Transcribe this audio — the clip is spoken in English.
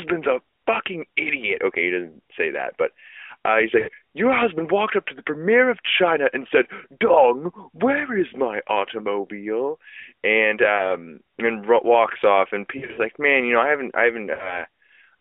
husband's a fucking idiot." Okay, he doesn't say that, but uh, he's like, "Your husband walked up to the premier of China and said, "Dong, where is my automobile?" And um, and walks off. And Peter's like, "Man, you know, I haven't, I haven't." Uh,